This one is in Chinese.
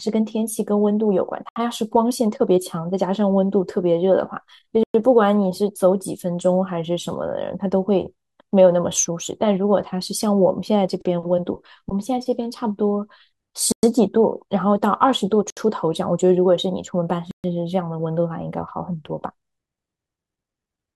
是跟天气跟温度有关。它要是光线特别强，再加上温度特别热的话，就是不管你是走几分钟还是什么的人，他都会没有那么舒适。但如果它是像我们现在这边温度，我们现在这边差不多十几度，然后到二十度出头这样，我觉得如果是你出门办事是这样的温度的话，应该好很多吧。